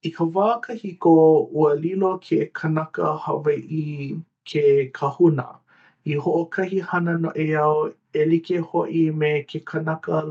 I ka wā kahiko, ua lilo ke kanaka Hawaiʻi i ke kāhuna i hoʻokahi hana noʻeau e like hoʻi me ke kanaka